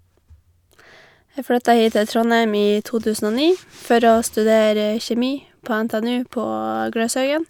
Jeg flytta hit til Trondheim i to tusen og ni for å studere kjemi på NTNU på Gløshaugen.